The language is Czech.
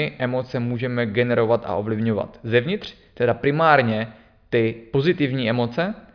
emoce můžeme generovat a ovlivňovat zevnitř, teda primárně ty pozitivní emoce,